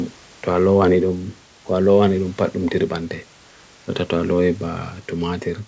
so bartan mo